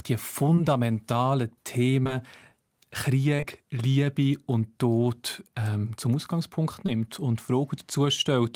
die fundamentalen Themen Krieg, Liebe und Tod ähm, zum Ausgangspunkt nimmt und Fragen dazu stellt.